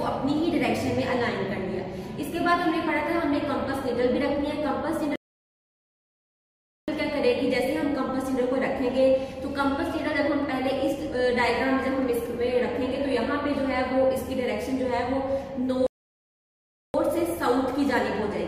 को अपनी ही डायरेक्शन में अलाइन कर लिया इसके बाद हमने पढ़ा था हमने कंपस नीडल भी रखनी है कंपस नीडल क्या करेगी जैसे हम कंपस नीडल को रखेंगे तो कंपस नीडल जब हम पहले इस डायग्राम जब हम इसमें रखेंगे तो यहाँ पे जो है वो इसकी डायरेक्शन जो है वो नॉर्थ से साउथ की जानी हो जाएगी